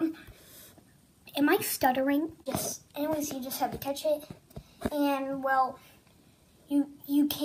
am I stuttering? Yes. Anyways, you just have to catch it, and well, you you